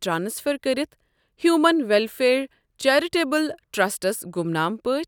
ٹرانسفرکٔرِتھ human welfare charitable trusts گُمنام پٲٹھۍ؟